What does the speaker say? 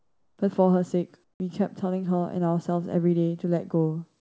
but for her sake we kept telling her and ourselves every day to let go